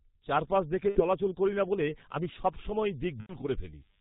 চারপাশ দেখে চলাচল করি না বলে আমি সবসময়ই দিক করে ফেলি।